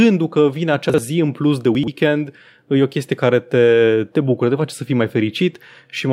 gândul că vine acea zi în plus de weekend uh, e o chestie care te, te bucură, te face să fii mai fericit și